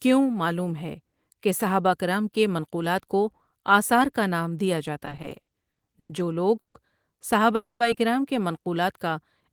کیوں معلوم ہے کہ صحابہ کرام کے منقولات کو آثار کا نام دیا جاتا ہے جو لوگ صحابہ کرام کے منقولات کا